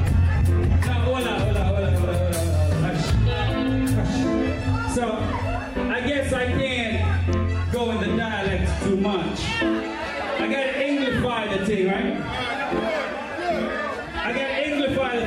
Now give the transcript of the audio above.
dialect too much. I gotta Englishify the thing, right? I gotta Englishify the